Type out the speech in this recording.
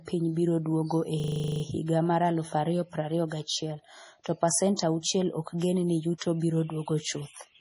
piny biro duogo e higa mar 2021, to pasent auchiel ok gen ni yuto biro duogo chuth.